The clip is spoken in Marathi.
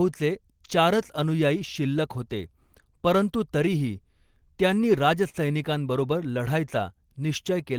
चारच अनुयायी शिल्लक होते, परंतु तरीही त्यांनी राजसैनिकांबरोबर लढायचा निश्चय केला